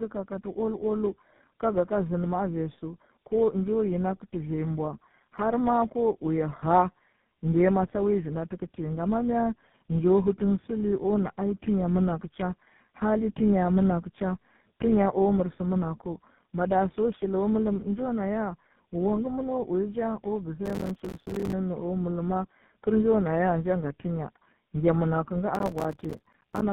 kakatɚ ual- ualu ka ga ka zando maa vanya sɚu ko njo yinakɚ tɚ vanya mbwa har ma’a ko uya hea ndiya matsa wi vinda tɚkɚti ngama mea, njo hɚtɚ nghɚ sɚli o na ai tunya mɚnɚkɚcho, hali tunya mɚnakɚcha, tunya o mɚrsɚ mɚnakɚn mada so shilo mɚlɚm njo na ya wangɚ. mɚno uya ja o gɚzɚya mɚn chulsɚ wi nɚnna o mɚlɚmaz kɚr njo naya nja nga tunya. Ngya mɚnakɚ nga a gwaati, ana